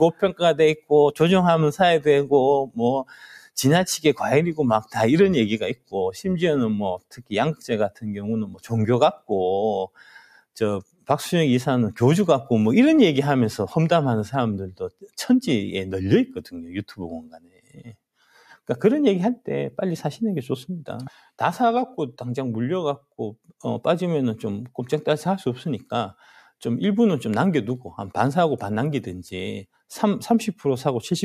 평가돼 있고 조정하면 사야 되고 뭐 지나치게 과일이고 막 다 이런 얘기가 있고 심지어는 뭐 특히 양극재 같은 경우는 뭐 종교 같고 저 박수영 이사는 교주 같고 뭐 이런 얘기하면서 험담하는 사람들도 천지에 널려 있거든요 유튜브 공간에. 그러니까 그런 얘기 할 때 빨리 사시는 게 좋습니다. 다 사갖고 당장 물려갖고 어, 빠지면은 좀 꼼짝달싹 할수 없으니까 좀 일부는 좀 남겨두고 한 반 사고 하반 남기든지 3, 30% 사고 70%